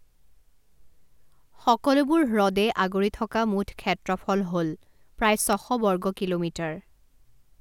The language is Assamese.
সকলোবোৰ হ্ৰদে আগুৰি থকা মুঠ ক্ষেত্ৰফল হ'ল প্ৰায় ছশ বৰ্গ কিলোমিটাৰ।